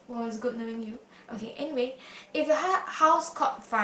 !wow! it is good knowing you okay anyway if your house caught